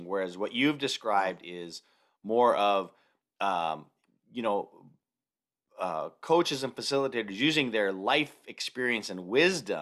Whereas what you've described is more of um, you know uh, coaches and facilitators using their life experience and wisdom